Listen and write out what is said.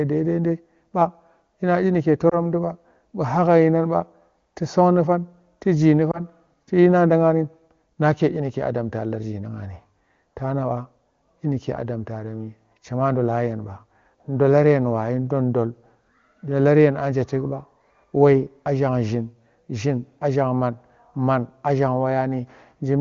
daidai di dyina dyinuke toropdi ba to song nu fan tu ji fan shi dyi na da nga ni nake dyi nukea damta larji nang dyinuke a damta remi chema ndola, ndolar yen washi dol- dol ndolar yen anje tuk ba woi a shang zhin zhin a shang man, man a shang woiya ni tu